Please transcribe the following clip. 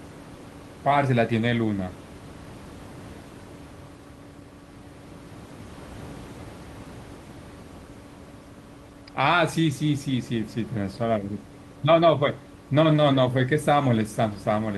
Parce, la tiene Luna. Ah, sí, sí, sí, sí, sí, tenés toda la razón. No, no, fue, no, no, no, fue que estaba molestando, estaba